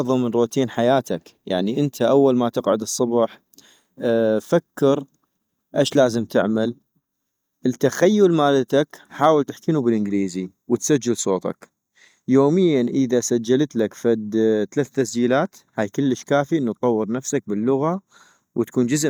ضمن روتين حياتك - يعني انت أول ما تقعد الصبح فكر اش لازم تعمل ،التخيل مالتك حاول تحكينو بالانكليزي وتسجل صوتك ، يومياً اذا سجلتلك فد تلث تسجيلات هاي كلش كافي انو اطور نفسك باللغة وتكون جزء